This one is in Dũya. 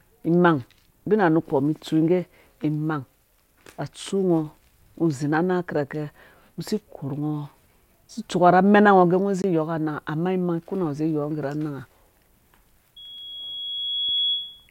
imang bina nukpomi tsu ngge imang atsu ngɔ ugɔ zi na nang kihakɛ ngɔ si st tsuko. rha amena ngɔ gɛ ngɔ zu yoko. anangha amma imang kuna gɔ zi yɔ ngge rha anangha